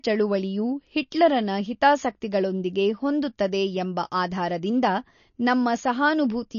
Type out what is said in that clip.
ಚಳವಳಿಯು ಹಿಟ್ಲರನ ಹಿತಾಸಕ್ತಿಗಳೊಂದಿಗೆ ಹೊಂದುತ್ತದೆ ಎಂಬ ಆಧಾರದಿಂದ ನಮ್ಮ ಸಹಾನುಭೂತಿಯನ್ನು